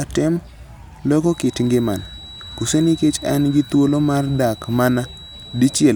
atem loko kit ngimana, koso nikech an gi thuolo mar dak mana dichiel